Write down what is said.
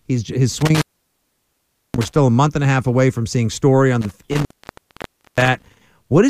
He's, his swing still a month and a half away from seeing Story on What is